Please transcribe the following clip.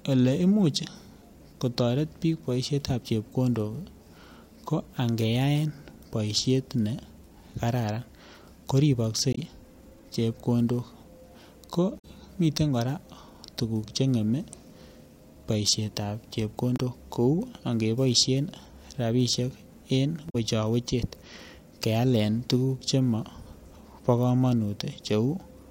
Oleimuch kotoret bik boishetab chepkondok kii ko ankeyaen boishet nekararan koriboksei chepkondok, ko miten koraa tukuk chengeme boishetab chepkondok kou angeboishen rabishek en wechowechet kealen tukuk chemobo komonut cheu